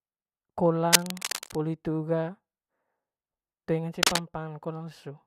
kolang poli hitu ga toe ngance pampangn kolang leso.